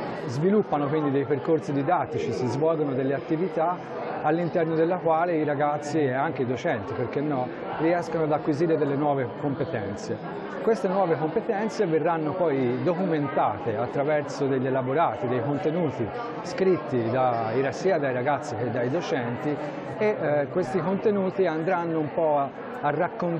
sviluppano quindi dei percorsi didattici, si svolgono delle attività all'interno della quale i ragazzi e anche i docenti, perché no, riescano ad acquisire delle nuove competenze. Queste nuove competenze verranno poi documentate attraverso degli elaborati, dei contenuti scritti da, sia dai ragazzi che dai docenti e eh, questi contenuti andranno un po' a, a raccontare